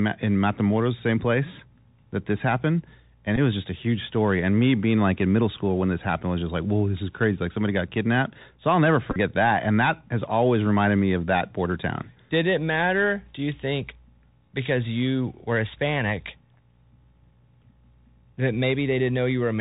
in Matamoros, same place that this happened. And it was just a huge story. And me being like in middle school when this happened was just like, whoa, this is crazy. Like somebody got kidnapped. So I'll never forget that. And that has always reminded me of that border town. Did it matter, do you think, because you were Hispanic that maybe they didn't know you were